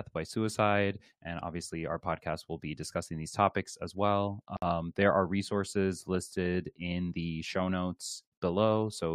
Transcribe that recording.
by suicide. And obviously, our podcast will be discussing these topics as well. Um, there are resources listed in the show notes below. So